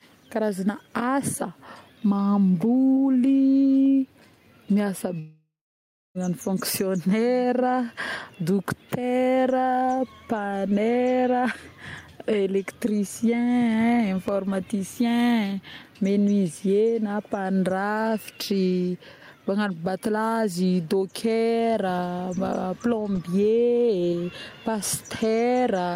Karazagny asa, mamboly, miasa magnano fonctionnaire, dokotera, mpanera, électricien unn, informaticien, menuisier na mpandrafitry magnano batlazy, dokera plombier ee, pastera